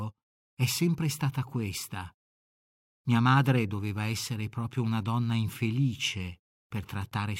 è sempre stata questa. Mia madre doveva essere proprio una donna infelice per trattare